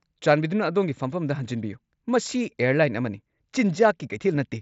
ꯆꯥꯟꯕꯤꯗꯨꯅ ꯑꯗꯣꯝꯒꯤ ꯐꯝꯐꯝꯗ ꯍꯟꯖꯤꯟꯕꯤꯌꯨ꯫ ꯃꯁꯤ ꯑꯦꯔꯂꯥꯏꯟ ꯑꯃꯅꯤ, ꯆꯤꯟꯖꯥꯛꯀꯤ ꯀꯩꯊꯦꯜ ꯅꯠꯇꯦ!